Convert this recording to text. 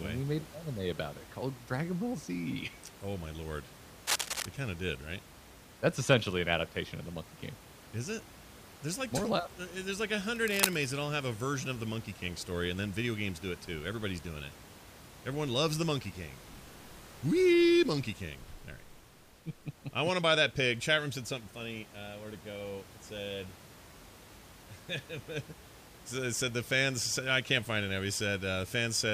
and we made an anime about it called Dragon Ball Z. Oh my lord, they kind of did, right? That's essentially an adaptation of the Monkey King. Is it? There's like tw- uh, there's like a hundred animes that all have a version of the Monkey King story, and then video games do it too. Everybody's doing it. Everyone loves the Monkey King. Wee Monkey King. All right. I want to buy that pig. Chat room said something funny. Uh, where to go? It said. it said the fans. Said, I can't find it now. He said uh, fans